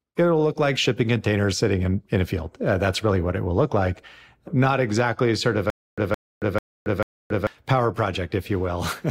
It'll look like shipping containers sitting in, in a field. Uh, that's really what it will look like. Not exactly sort of a power project, if you will.